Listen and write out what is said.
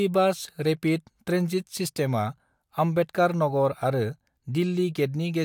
बास rapid transit सिस्टमआ आम्बेडकार नगर आरो दिल्लि गेटनि